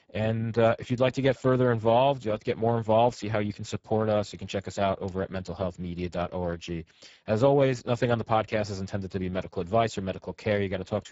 And uh, if you'd like to get further involved, you'd like to get more involved, see how you can support us, you can check us out over at mentalhealthmedia.org. As always, nothing on the podcast is intended to be medical advice or medical care. You got to talk to